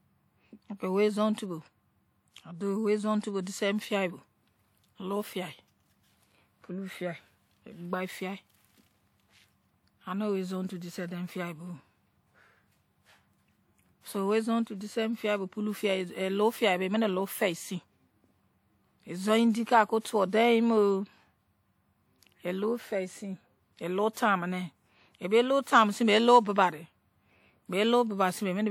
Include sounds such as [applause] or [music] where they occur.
Okay wei izon-otun bo, wei izontun bo disemi fiyaibo, lou fiyai, pulu fiyai, egbigbai fiyai, ani wei izon-otun bo disedein mi fiyai boo so wei izon-otun disemi fiyai bo pulu fiyai [hesitation] lou fiyai mei, emine lou feisein izon-indi kaki otuwu dein mie yo elou fei sein elou tamune, yei lou tamusein bo yei lou bebadei, bei lou bebasinbo emini